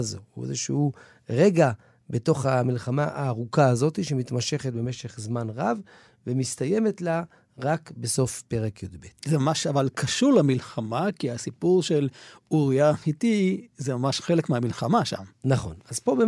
הזו, הוא איזשהו רגע בתוך המלחמה הארוכה הזאת, שמתמשכת במשך זמן רב, ומסתיימת לה רק בסוף פרק י"ב. זה ממש אבל קשור למלחמה, כי הסיפור של אוריה האמיתי זה ממש חלק מהמלחמה שם. נכון. אז פה